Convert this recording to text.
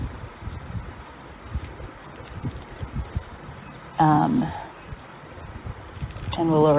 um, and we'll